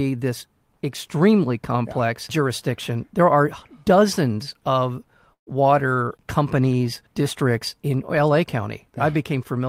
this extremely complex yeah. jurisdiction. There are dozens of water companies, districts in LA County. I became familiar